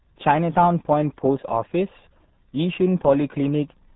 Chinatown Point Post Office Yishun Polyclinic